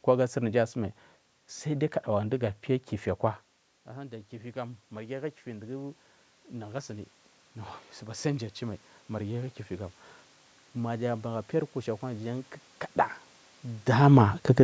sur naja asumai saidi kadawa ndugu piya kifi kwa aga kifi kam marghi aga kifi dugu nagu simi ha sai du mdu achu mai marghi aga kifi kam magu piri kushi akwa tada dama kuku